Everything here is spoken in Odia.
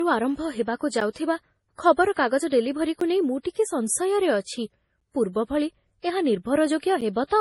ଆରମ୍ଭ ହେବାକୁ ଯାଉଥିବା ଖବରକାଗଜ ଡେଲିଭରୀକୁ ନେଇ ମୁଁ ଟିକେ ସଂଶୟରେ ଅଛି। ପୂର୍ବ ଭଳି ଏହା ନିର୍ଭରଯୋଗ୍ୟ ହେବ ତ?